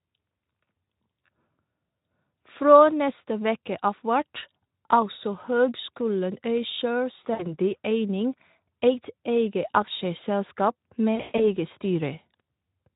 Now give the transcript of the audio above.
Frå neste veke av vert altså høgskulen ei sjølvstendig eining, eit eige aksjeselskap med eige styre.